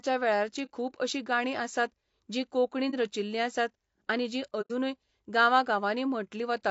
ताच्या वेळारचीं खूब अशीं गाणीं आसात जीं कोंकणीन रचिल्ली आसात आनी जीं अजुनूय गांवा गांवांनी म्हणटली वतात.